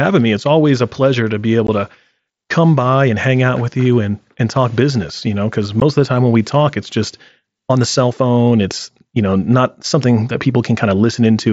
having me. It's always a pleasure to be able to come by and hang out with you and and talk business, you know, cuz most of the time when we talk it's just on the cell phone, it's you know, not something that people can kind of listen into